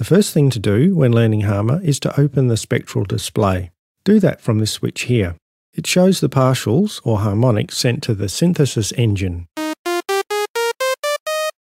The first thing to do when learning Harmor is to open the spectral display. Do that from this switch here. It shows the partials or harmonics sent to the synthesis engine.